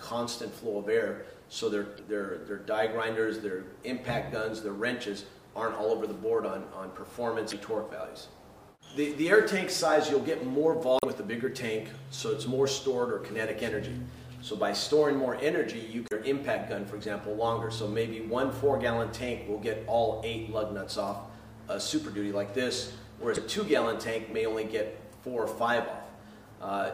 constant flow of air so their, their, their die grinders, their impact guns, their wrenches aren't all over the board on, on performance, torque values. The, the air tank size, you'll get more volume with a bigger tank, so it's more stored or kinetic energy. So by storing more energy, you can your impact gun, for example, longer. So maybe one four gallon tank will get all eight lug nuts off a Super Duty like this, whereas a two gallon tank may only get four or five off. Uh,